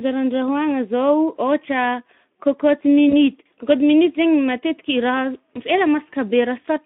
manjary andraoàgna zaoo, ôhatra cocotte-minute. Cocotte-minute zaigny, matetiky raha az- ela masaka be, raha atôko sarotra